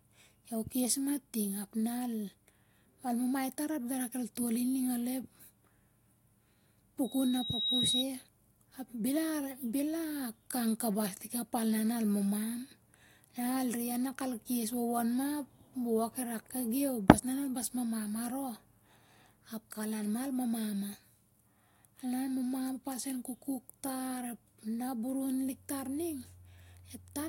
E wu, kes ma ting, ap na al mamai tar, ap dara kel to'l i alo ning ep pukun napukuse. Ap bel a kang kabas lik i ap al inan al mamam. Na el re iau na kal kes wowon ma ap e wowo kel rak, "geu bas nan ol bas mamam, aro?" Ap kal an ma al mamam ma- na al mamam ap al so'n kukuk tar. Na burun lik tar ning, ep